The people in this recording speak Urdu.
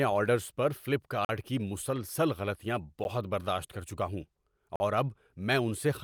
آرڈرز پر فلپ کارٹ کی مسلسل غلطیاں بہت برداشت کر چکا ہوں اور اب میں ان سے